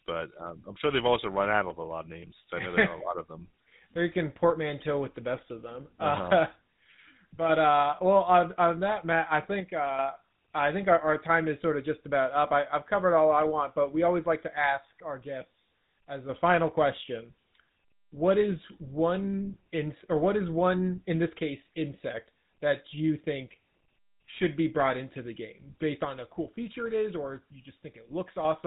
but um, I'm sure they've also run out of a lot of names since I know there are a lot of them. they can portmanteau with the best of them. Uh-huh. Uh, but uh, well, on, on that, Matt, I think uh, I think our, our time is sort of just about up. I, I've covered all I want, but we always like to ask our guests as a final question what is one in or what is one in this case insect that you think should be brought into the game based on a cool feature it is or you just think it looks awesome